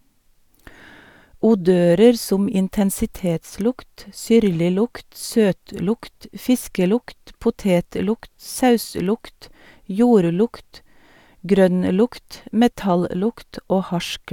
Odører som intensitetslukt, syrliglukt, søtlukt, fiskelukt , potetlukt, sauslukt, jordlukt, grønnlukt , metallukt og